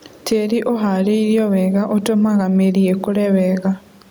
Tĩri ũharĩrĩirio wega ũtũmaga mĩri ĩkũre wega.